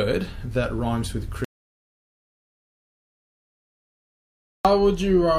that rhymes with How would you